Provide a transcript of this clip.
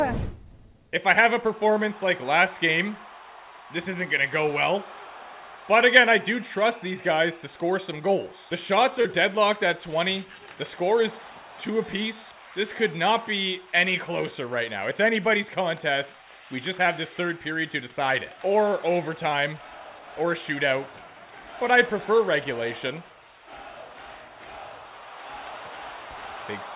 If I have a performance like last game, this isn't going to go well. But again, I do trust these guys to score some goals. The shots are deadlocked at 20. The score is two apiece. This could not be any closer right now. It's anybody's contest. We just have this third period to decide it. Or overtime. Or a shootout. But I prefer regulation. Big